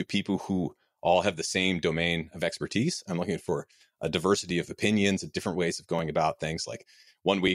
people who all have the same domain of expertise. I'm looking for a diversity of opinions and different ways of going about things. Like one week,